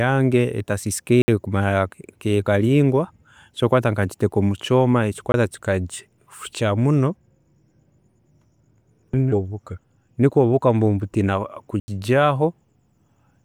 yange etasiisikaire kumara akaire karingwa, nsobola kukwaata nkagiteeka mukyooma ekikusobola kugifukya muno, nikwo obuhuka nibutiina kugijyaaho,